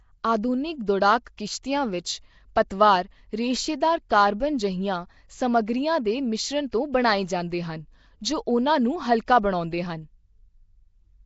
ਆਧੁਨਿਕ ਦੌੜਾਕ ਕਿਸ਼ਤੀਆਂ ਵਿੱਚ, ਪਤਵਾਰ ਰੇਸ਼ੇਦਾਰ ਕਾਰਬਨ ਜਿਹੀਆਂ ਸਮੱਗਰੀਆਂ ਦੇ ਮਿਸ਼ਰਣ ਤੋਂ ਬਣਾਏ ਜਾਂਦੇ ਹਨ ਜੋ ਉਨ੍ਹਾਂ ਨੂੰ ਹਲਕਾ ਬਣਾਉਂਦੇ ਹਨ।